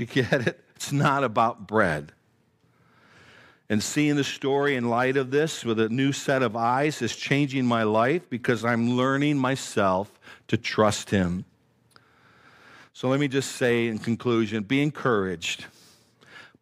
you get it? It's not about bread. And seeing the story in light of this with a new set of eyes is changing my life because I'm learning myself to trust Him. So let me just say in conclusion be encouraged.